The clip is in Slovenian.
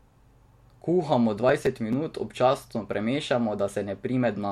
Kuhamo dvajset minut, občasno premešamo, da se ne prime dna.